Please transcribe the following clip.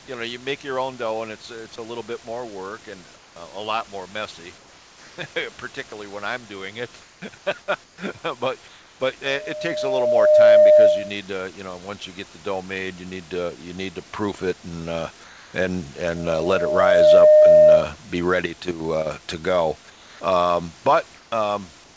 you know, you make your own dough, and it's it's a little bit more work and a, a lot more messy, particularly when I'm doing it. But but it, it takes a little more time because you need to, you know, once you get the dough made, you need to you need to proof it and uh, and and uh, let it rise up and uh, be ready to uh, to go. Um, but um,